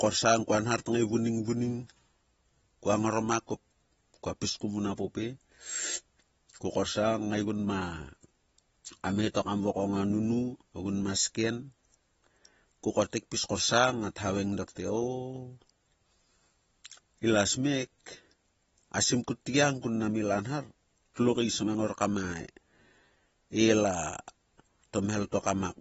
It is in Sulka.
korsang kua nhar tngae vuning vuning, kua kua ngorom a kop, kua pis ku mvuna pope. ko korsang, kngae gun ma a mhe to kam vokong o nunu ogun ma sken. Ko kotek pis korsang, ngat havaeng dok te o- ila smek, asim kut tgiang kun mnam ila nhar, tlo kais mang ngor kama ela tom he to kama